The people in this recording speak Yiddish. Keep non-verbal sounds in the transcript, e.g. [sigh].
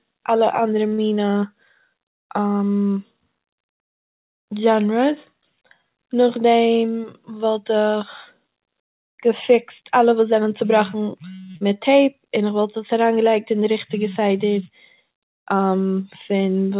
אלע אנדערע מיני [hesitation] דזשאנערס, נאכדעם וואלט איך געפיקסט אלע וואס זענען צעבראכן מיט טייפ, און איך וואלט עס אריינגעלייגט אין די ריכטיגע סדר פון